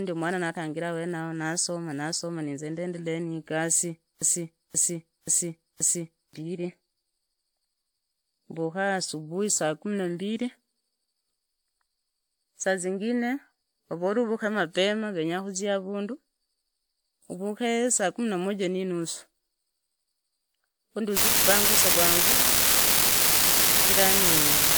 ndio mwana na atangira awenao na soma na soma na inzi nendelea ni igasi mbili mbakha asubuhi sa kumi na mbili sa zingine vavora uvukhe mapema vanya khuzia ikosi,